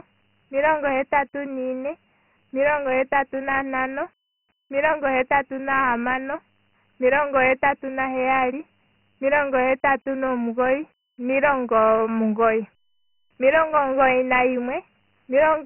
omilongo hetatu niine, omilongo hetatu nantano, omilongo hetatu nahamano, omilongo hetatu naheyali, omilongo hetatu nahetatu, omilongo hetatu nomugoyi, omilongo omugoyi, omilongo omugoyi nahimwe, omilongo